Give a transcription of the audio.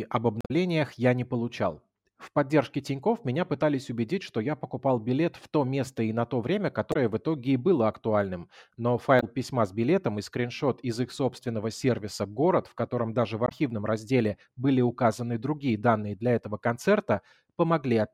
об обновлениях я не получал. В поддержке Тиньков меня пытались убедить, что я покупал билет в то место и на то время, которое в итоге и было актуальным, но файл письма с билетом и скриншот из их собственного сервиса «Город», в котором даже в архивном разделе были указаны другие данные для этого концерта, помогли